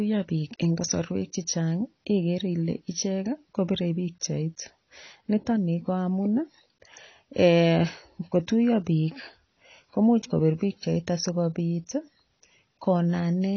piik eng kasarwek chechang igere Ile ichek kopirei pikchait nitoni ko amun ngotuyo piik komuch kopir pikchait asikobit konanee